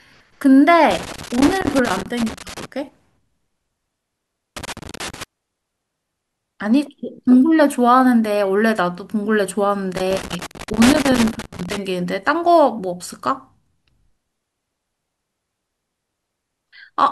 근데, 오늘은 별로 안 땡긴다, 어떡해? 아니, 봉골레 좋아하는데, 원래 나도 봉골레 좋아하는데, 오늘은 별로 안 땡기는데, 딴 거 뭐 없을까? 아,